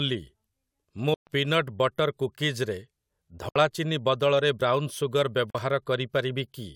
ଓଲି, ମୁଁ peanut butter କୁକିଜ୍‌ରେ ଧଳା ଚିନି ବଦଳରେ ବ୍ରାଉନ୍ ସୁଗର୍ ବ୍ୟବହାର କରିପାରିବି କି?